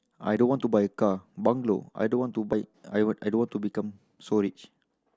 I don't want to buy a car bungalow I don't want to buy I I don't want to become so rich